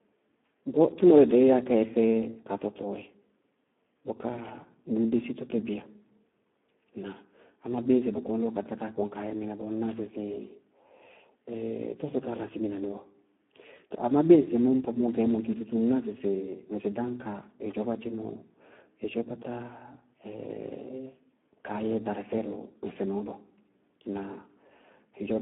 bɔɔ tʋmʋrɛ dɛɛ yáa ká yɛfɛ ka tɔtɔɔ wɛ. Bʋká bʋʋ dési tɔtɔbíya. Ŋnáa? Amá bíɩ ka tá kaa kɔnɩ kaá yɛ mɩnɛ bɔɔ, ŋñná sɩsɩ tɔtɔ táa lá simina mɛɛ bɔɔ. Tɔɔ amá bíɩ ŋsɩ mʋ gɛɛmɔ mʋñbɔ tútú, mʋná sɩ dɩñbɔ, ŋsɩ dáñka ɩdzɔbá dzémɔ, ɩdzɔbá tá kaá yɛ darɩ fɛdʋ ŋsɩmɔɔ bɔɔ. Ŋnáa? Ɩdzɔbá